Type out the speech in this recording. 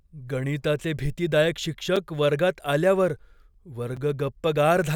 गणिताचे भीतीदायक शिक्षक वर्गात आल्यावर वर्ग गप्पगार